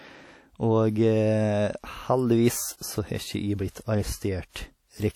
Og heldigvis så har ikke jeg blitt arrestert